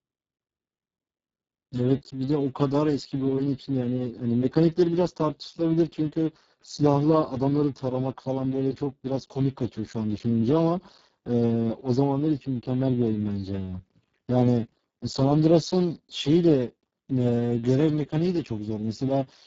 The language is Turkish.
Evet bir de o kadar eski bir oyun için yani hani mekanikleri biraz tartışılabilir çünkü silahla adamları taramak falan böyle çok biraz komik kaçıyor şu an düşününce ama e, o zamanlar için mükemmel bir oyun bence ya. Yani e, San Andreas'ın şeyi de e, görev mekaniği de çok zor. Mesela